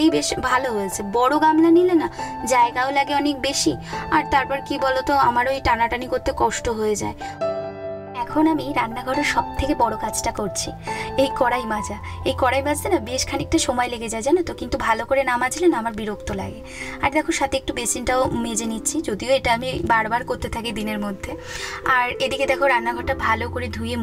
এটাই বেশ ভালো হয়েছে বড় গামলা নিলে না জায়গাও লাগে অনেক বেশি আর তারপর কি বলতো আমার ওই টানাটানি করতে কষ্ট হয়ে যায় এখন আমি রান্নাঘরের সব থেকে বড় কাজটা করছি এই কড়াই মাজা এই কড়াই মাজতে না বেশ খানিকটা সময় লেগে যায় জানো তো কিন্তু ভালো করে না মাজলে না আমার বিরক্ত লাগে আর দেখো সাথে একটু বেসিনটাও মেজে নিচ্ছি যদিও এটা আমি বারবার করতে থাকি দিনের মধ্যে আর এদিকে দেখো রান্নাঘরটা ভালো করে ধুয়ে